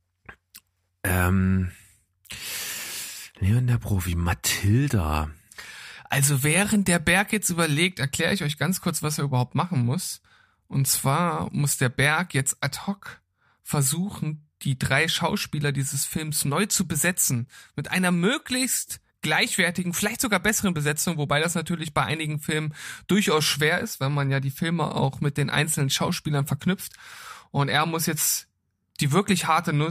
Ähm, Leon Profi, Mathilda. Also während der Berg jetzt überlegt, erkläre ich euch ganz kurz, was er überhaupt machen muss. Und zwar muss der Berg jetzt ad hoc versuchen, die drei Schauspieler dieses Films neu zu besetzen. Mit einer möglichst gleichwertigen, vielleicht sogar besseren Besetzung, wobei das natürlich bei einigen Filmen durchaus schwer ist, weil man ja die Filme auch mit den einzelnen Schauspielern verknüpft. Und er muss jetzt die wirklich harte